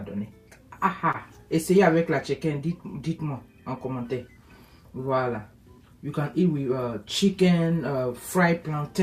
donner. Ah ah, essayez avec la chicken. Dites-moi en commentaire. Voilà. You can eat with euh, chicken, euh, fried plantain.